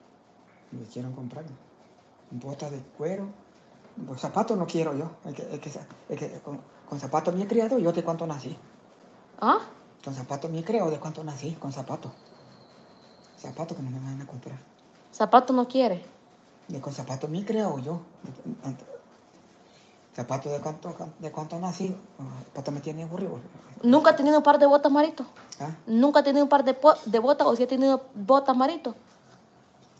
Lo que quieran comprarme. Botas de cuero. Pues zapatos no quiero yo. Es que, es que, con, zapatos bien criados yo te cuánto nací. ¿Ah? Con zapato mi creo de cuánto nací, con zapato. Zapato que no me van a comprar. Zapato no quiere? De con zapato mi creo yo. Zapato de cuánto, de cuánto nací, Zapato me tiene aburrido. ¿Nunca ha tenido un par de botas, Marito? ¿Ah? ¿Nunca ha tenido un par de, botas o si ha tenido botas, Marito?